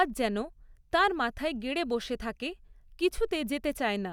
যেন তাঁর মাথায় গেড়ে বসে থাকে, কিছুতে যেতে চায় না।